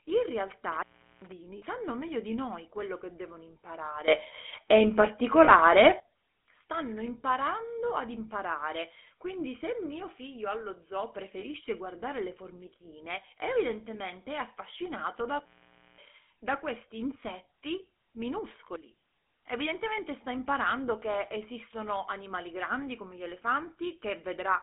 In realtà bambini sanno meglio di noi quello che devono imparare e in particolare stanno imparando ad imparare. Quindi se mio figlio allo zoo preferisce guardare le formichine, evidentemente è affascinato da, da questi insetti minuscoli. Evidentemente sta imparando che esistono animali grandi come gli elefanti, che vedrà